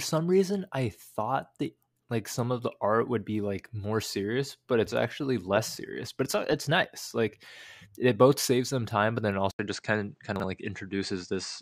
some reason I thought that like some of the art would be like more serious, but it's actually less serious. But it's it's nice. Like it both saves them time, but then also just kind of kind of like introduces this